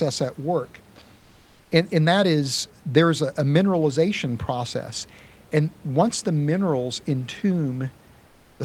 at work, and, and that is there's a, a mineralization process. And once the minerals entomb the